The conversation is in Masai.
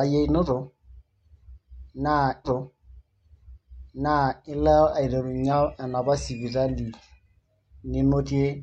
einoto naa ilo aiterunyie enapa sipitali ninotie